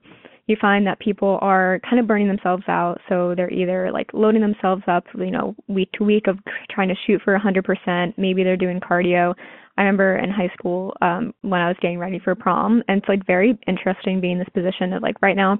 you find that people are kind of burning themselves out. So they're either like loading themselves up, you know, week to week of trying to shoot for 100%. Maybe they're doing cardio. I remember in high school um, when I was getting ready for prom, and it's like very interesting being in this position of like right now I'm